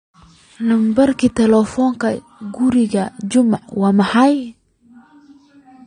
nambarka telefonka guriga juma wa maxey